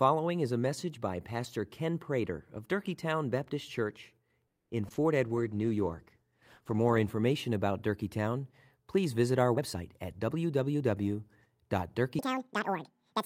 following is a message by Pastor Ken Prater of Durkeetown Baptist Church in Fort Edward, New York. For more information about Durkeetown, please visit our website at www.durkeetown.org. That's